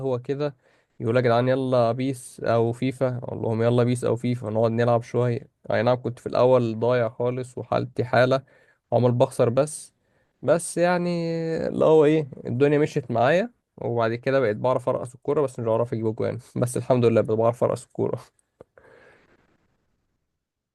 القهوة كده يقولوا يا جدعان يلا بيس أو فيفا أقول لهم يلا بيس أو فيفا نقعد نلعب شوية أي نعم كنت في الأول ضايع خالص وحالتي حالة وعمال بخسر بس بس يعني اللي هو إيه الدنيا مشيت معايا وبعد كده بقيت بعرف أرقص الكورة بس مش بعرف أجيب أجوان بس الحمد لله بقيت بعرف أرقص الكورة